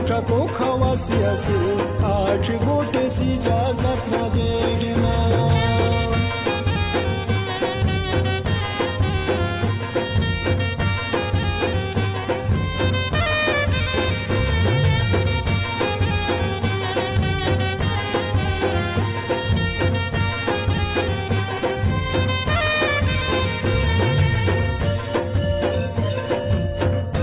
सी जा सकना दे